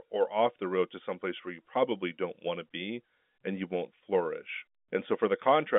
or off the road to someplace where you probably don't want to be and you won't flourish. And so, for the contractors